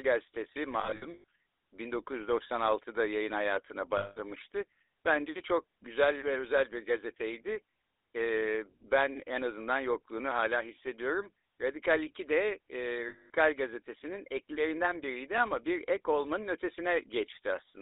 gazetesi malum 1996'da yayın hayatına başlamıştı. Bence çok güzel ve özel bir gazeteydi e, ben en azından yokluğunu hala hissediyorum. Radikal 2 de e, Radikal gazetesinin eklerinden biriydi ama bir ek olmanın ötesine geçti aslında.